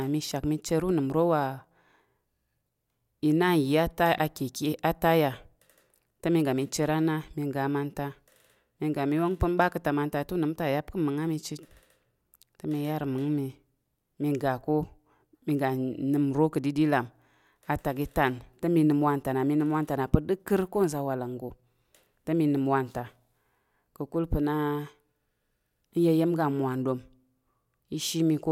mi shak mi chər unəm- ro wa i na nyi a ta a "keke" a taya te mi ga mi chər a na mi ga amanta. Mi ga mi wong pa̱ n ɓa ka̱ ta̱ manta te unəm ta yam ka̱ mung ame chit. Te mi yar mmung mi, mi ga ko, mi ga nnəm nro ka̱ dədəlam. Atak i tan te mi nəm pa̱ ɗərkər ko nza̱ awalang nggo te mi nəm wanta ka̱kul pa̱ na nya iya̱m ga mmwa n ɗom ishi mi ko.